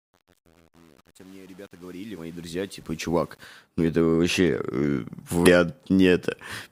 вообще ужасное время для меня. Хотя мне ребята говорили, мои друзья, типа, чувак, это вообще э, вариант не это.